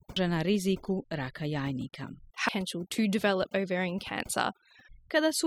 izložena riziku raka jajnika. Has potential to develop ovarian cancer. Kada su